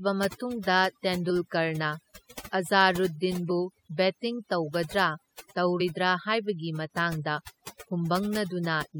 ꯃꯇꯨꯡꯗ ꯇꯦꯟꯗꯨꯜꯀꯔꯅ ꯑꯖꯥꯔꯨꯗꯗꯤꯟꯕꯨ ꯕꯦꯠꯇꯤꯡ ꯇꯧꯒꯗ꯭ꯔꯥ ꯇꯧꯔꯣꯏꯗ꯭ꯔꯥ ꯍꯥꯢꯕꯒꯤ ꯃꯇꯥꯡꯗ ꯐꯨꯝꯕꯪꯅꯗꯨꯅ